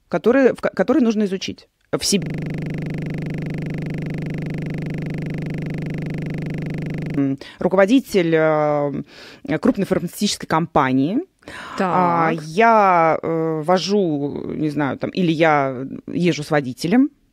которые, которые нужно изучить в себе. руководитель э, крупной фармацевтической компании. А, так. А, я э, вожу, не знаю, там, или я э, езжу с водителем,